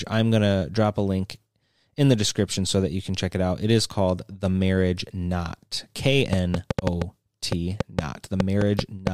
I'm going to drop a link in the description so that you can check it out. It is called The Marriage Knot, K N O T, Knot, The Marriage Knot.